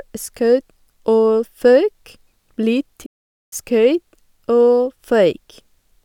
"skaut" og "fauk" blitt "skøyt" og "føyk".